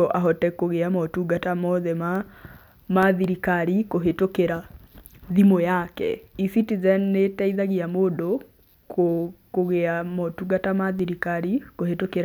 ahote kũgĩa motungata mothe ma thirikari kũhĩtũkĩra thimu yake. E-Citizen nĩĩteithagia mũndũ kũgĩa motungata ma thirikari kuhĩtũkĩra